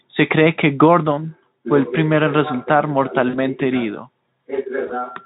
Se cree que Gordon fue el primero en resultar mortalmente herido.